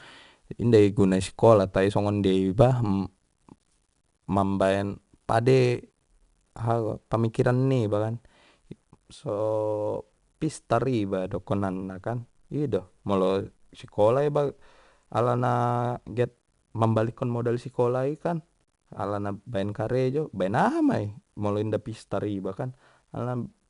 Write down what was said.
inda iguna isikola tai songon dia iba mambaen pade pamikiran ni ba kan so pistar iba dokonanna kan ido molo sikola iba alana get mambalik kon modal sikola i kan alana baen karejo baen aha mai molo inda pistar iba kan alana